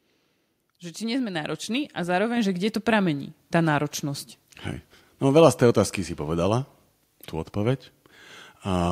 Že či nie sme nároční a zároveň, že kde to pramení, tá náročnosť. Hej. No veľa z tej otázky si povedala, tú odpoveď. A